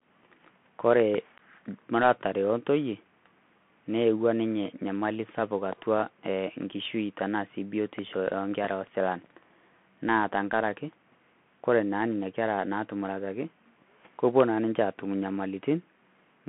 koree emuratare oontoiye newua ninye nyamali sapuk nkishui ana biotisho oonkerra osilan naa tengaraki, ore naa nenia kerra naatumurataki kepo naa niche aatum inyamalitin